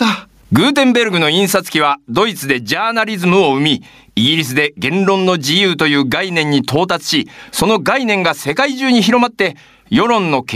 たグーテンベルグの印刷機はドイツでジャーナリズムを生みイギリスで言論の自由という概念に到達しその概念が世界中に広まって世論の